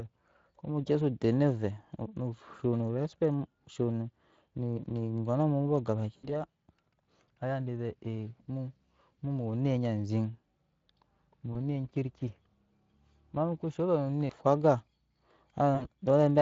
kumu gyep so de onet vɛɛ funore respett mu shone gonɔ mu gaba kidaya aya de vɛɛ emuwe enet nye zen muwe onet kirki amma muso ko sho vɛɛ no onet fahaga aa dole be